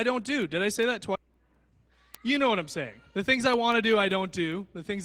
don't do. Did I say that twice? You know what I'm saying. The things I want to do, I don't do. The things